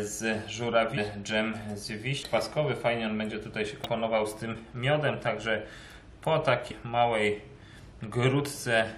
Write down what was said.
z żurawiny, dżem z wiśni. kwaskowy, fajnie on będzie tutaj się komponował z tym miodem, także po takiej małej grudce